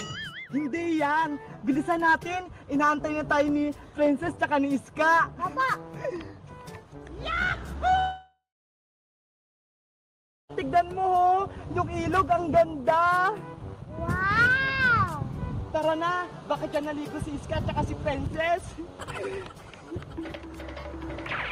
Hindi yan! Bilisan natin! Inaantay na tayo ni Princess tsaka ni Iska! Papa! Yahoo! tignan mo ho! Oh. Yung ilog ang ganda! Wow! Tara na! Bakit dyan naligo si Iska tsaka si Princess!